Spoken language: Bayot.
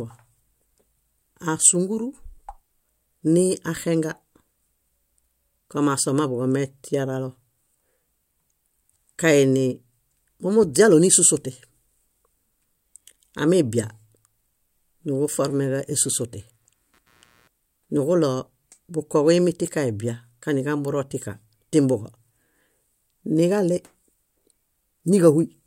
Ásunguru ni axinga, komasomaḃuġo metiaralo kaini momuźialo nísosote. Amibia, nuġuformeġa ésosote. Nuġuɭoo bukoġuimitia ebia, kanimburo tika timbuġo. Niġaɭe, níġahuy.